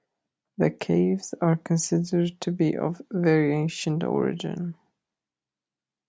The caves are considered to be of very ancient origin.